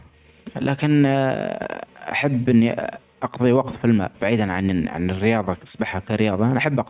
لكن أحب أني أقظي وقت في الماء بعيدا عن -عن الرياضة السباحة كرياضة أنا أحب